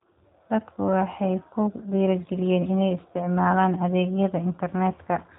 Dadku waxay ku dhiirigeliyeen inay isticmaalaan adeegyada internetka.